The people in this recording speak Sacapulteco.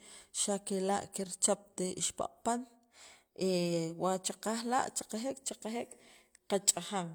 xa' kela' kirchap ixpaq'pan wa chaqej la' cheqejek cheqejek qach'ajan